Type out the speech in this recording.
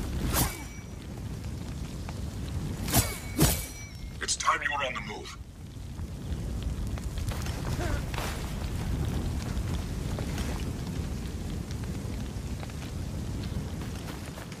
It's time you were on the move.